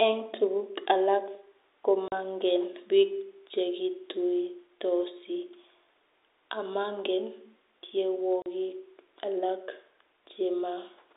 Eng tuguk alak komangen biik chekituitosi, amangen tyenwogik alak